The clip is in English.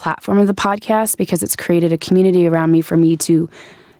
platform of the podcast because it's created a community around me for me to